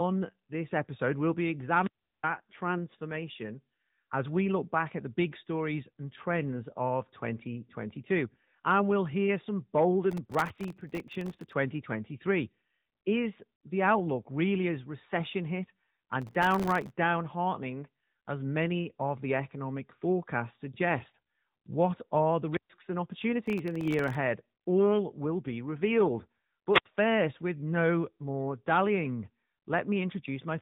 on this episode, we'll be examining that transformation as we look back at the big stories and trends of 2022. And we'll hear some bold and brassy predictions for 2023. Is the outlook really as recession hit and downright downheartening as many of the economic forecasts suggest? What are the risks and opportunities in the year ahead? All will be revealed. But first, with no more dallying, let me introduce my